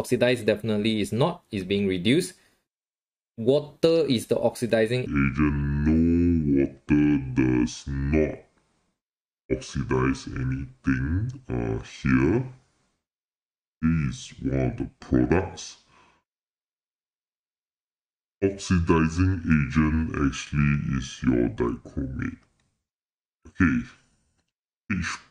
oxidized, definitely is not, is being reduced water is the oxidizing agent no water does not oxidize anything uh, here it is one of the products oxidizing agent actually is your dichromate okay H